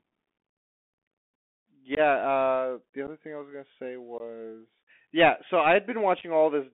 Yeah. Uh. The other thing I was gonna say was yeah. So I had been watching all this